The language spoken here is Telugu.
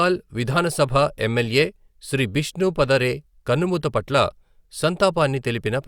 విధానసభఎమ్మెల్యే శ్రీ బిష్ణు పద రే కన్నుమూత పట్ల సంతాపాన్ని తెలిపిన